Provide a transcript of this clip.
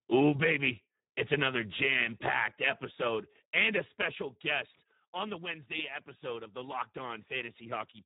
Ooh, baby, it's another jam packed episode and a special guest on the Wednesday episode of the Locked On Fantasy Hockey